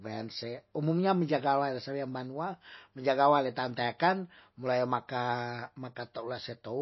weansei umumnya menjaga waley selain banua menjaga waley tanteakang mulai maka, makata' urasey tou